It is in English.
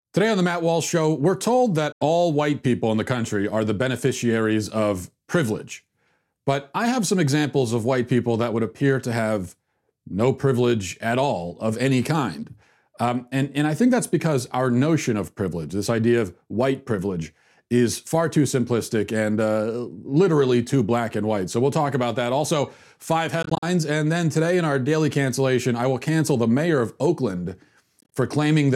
Today on the Matt Walsh Show, we're told that all white people in the country are the beneficiaries of privilege. But I have some examples of white people that would appear to have no privilege at all of any kind. Um, and, and I think that's because our notion of privilege, this idea of white privilege, is far too simplistic and uh, literally too black and white. So we'll talk about that. Also, five headlines. And then today in our daily cancellation, I will cancel the mayor of Oakland for claiming that